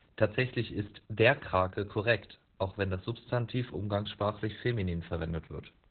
Tatsächlich ist der Krake korrekt, auch wenn das Substantiv umgangssprachlich feminin verwendet wird.